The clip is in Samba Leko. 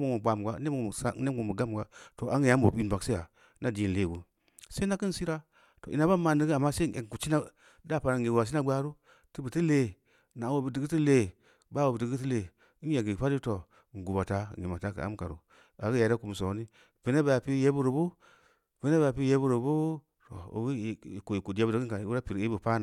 uelang bu ban bu ga, n neb nuong bu geu ga, too ammu geu bu pi’n vagseu yaa, na diin lee gu see na kin sira too ina bom ma’n neu geu amma sel egn kud sina, daa pa’n ī’ u ula sina gbaana, buteu tee, na’oo bid iteeu geu teu lee? Baa oo bid deu geu teu lee, n egeu pad geu too n guba taa n emma taa geu am kanu, ageu ya īra kun sooni, veneb yaa pi’ ī yebu reu boo, veneb yaa pī’ī yebureu boo too ogeu ko i kud yebira kin kani boo ira pireu eibeu paa